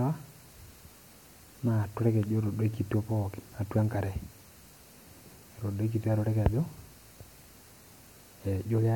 na aatua orkeju etadokitio pookin atua enkare, atadoikitio atua orkeju